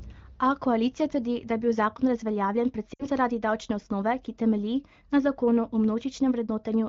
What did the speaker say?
A koalicija trdi, da je bil zakon razveljavljen predvsem zaradi davčne osnove, ki temelji na zakonu o množičnem vrednotenju